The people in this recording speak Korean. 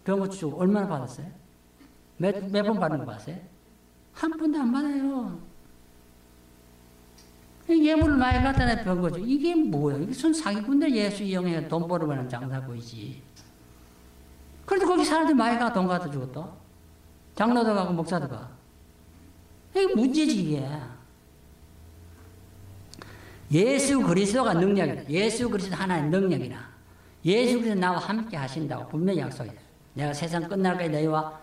병원 주고 얼마나 받았어요? 몇 번 받는 거 봤어요? 한 번도 안 받아요. 예물을 많이 갖다 내본 거죠. 이게 뭐야? 이게 순 사기꾼들 예수 이용해 돈 벌어보는 장사고이지. 그래도 거기 사람들 많이 가, 돈 갖다 주고 또. 장로도 가고 목사도 가. 이게 문제지, 이게. 예수 그리스도가 능력이 예수 그리스도 하나의 능력이다. 예수 그리스도 나와 함께 하신다고 분명 약속이다. 내가 세상 끝날까지 너희와